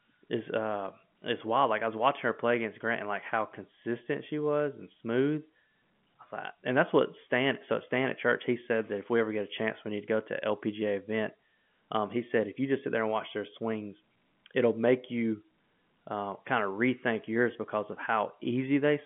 Is uh, it's wild. Like I was watching her play against Grant and like how consistent she was and smooth. I was like, and that's what Stan. So Stan at church, he said that if we ever get a chance, we need to go to LPGA event. Um, he said if you just sit there and watch their swings, it'll make you uh, kind of rethink yours because of how easy they